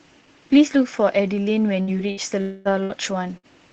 please look for Adilene when you reach Seletar Lodge one